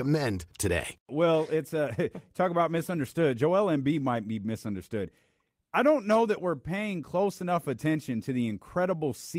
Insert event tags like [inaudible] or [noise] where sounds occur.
recommend today. Well, it's uh, a [laughs] talk about misunderstood. Joel Embiid might be misunderstood. I don't know that we're paying close enough attention to the incredible